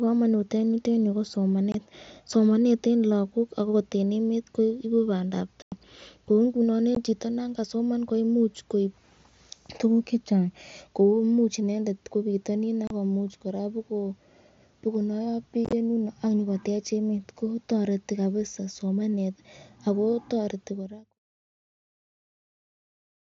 kamanut eng yutenyu ko somanet, somanet eng lagok akot eng emet kokukoib bandab tai kou ingunon eng chito Nan kasoman koimuch koib tukuk chechang kou imuch inendet kwoo bitanin akobonayo ak bik, engel yundo akoib bandap tai kotoreti kabisa ako toreti koraa konai chito kwai tukuk chebo